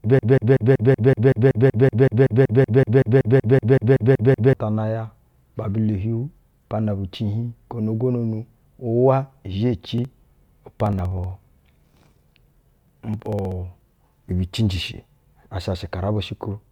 tana, ba bila-ohiu, ne bi ciihin gana gononu, uwa che ci upiana bu ump, bi cinjishi, asha shɛkaraba shi ko